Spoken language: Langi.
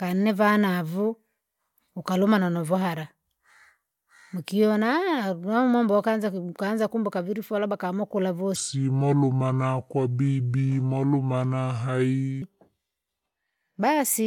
kani nivana avuu. Ukalumana nuvuala, mkiona gula mambo wakaanza kuvi kaanza kumbuka vifoo labda kamukula vosi malumana kwa bibi malumana hayi, basi